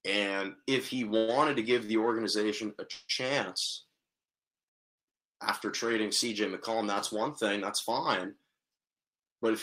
And if he wanted to give the organization a chance after trading CJ McCollum, that's one thing. That's fine. But if